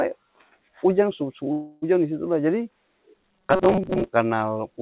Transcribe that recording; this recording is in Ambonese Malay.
lae, ujang su su-ujang disitu lai jadi, katong pung kenal